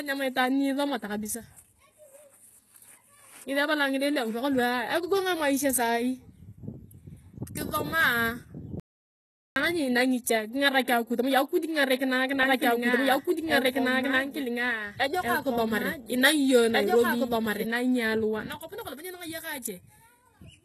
tonyam itaan nisomat kabisa ngesi abalaa ngide lua ngirwa kalua egogong emaisha saii kisomaa tanang ni inanga cha kingarok akuj tama iyong akuj kingarakinae nakinae ngikilinga esomaa jik ejok akisomare inanga iyong nairobi inangi aluwae nakop nakalong nyienanga iyong ka ache